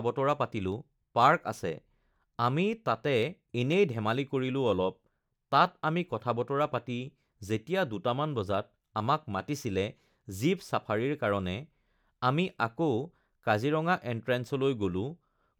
কথা-বতৰা পাতিলো, পাৰ্ক আছে, আমি তাতে এনেই ধেমালী কৰিলোঁ অলপ, তাত আমি কথা বতৰা পাতি যেতিয়া দুটামান বজাত আমাক মাতিছিলে জীপ চাফাৰীৰ কাৰণে, আমি আকৌ কাজিৰঙা এনট্ৰেঞ্চলৈ গ'লোঁ,